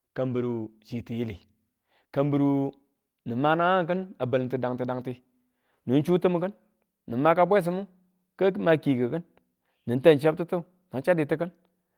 kambiru chi tiyili, kambiru nu ma naang ki̱n a balitu dangti, dangti ni chu ti̱mi ki̱n ni ma ka bwesimmu ka̱g ma kikuki̱n ni ta̱ng chabtitu ni chaditu ki̱n